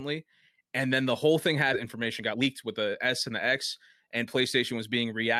And then the whole thing happened information got leaked with the S and the X and PlayStation was being